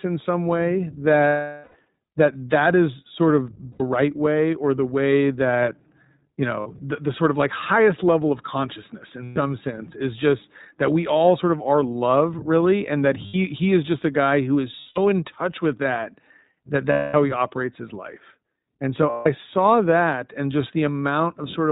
in some way that that that is sort of right way or the way that you know the, the, sort of like highest level of consciousness in some sense is just that we all sort of are love really and that he he is just a guy who is so in touch with that that that's how he operates his life and so saw that and just the amount of sort